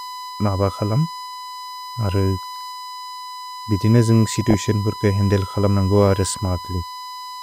नब खलम्, अरे बितिन जुन्ग् सितुअस्योन् बुर्के हेन्देल् खलम् न न्गुव रेस्क्म अत्लि।